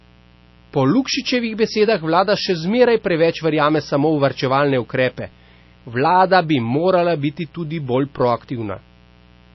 Po Lukšičevih besedah vlada še zmeraj preveč verjame samo v varčevalne ukrepe: "Vlada bi morala biti tudi bolj proaktivna.